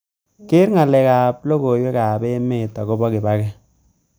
Keer ngalekab logoywekab emet agoba kibaki